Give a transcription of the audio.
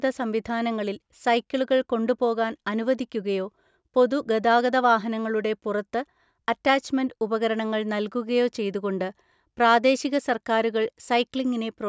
സംവിധാനങ്ങളിൽ സൈക്കിളുകൾ കൊണ്ടുപോകാൻ അനുവദിക്കുകയോ പൊതുഗതാഗത വാഹനങ്ങളുടെ പുറത്ത് അറ്റാച്ച്മെന്റ് ഉപകരണങ്ങൾ നൽകുകയോ ചെയ്‌തുകൊണ്ട് പ്രാദേശിക സർക്കാരുകൾ സൈക്ലിംഗിനെ